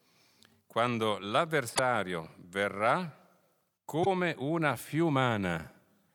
Quando l'avversario verrà come una fiumana,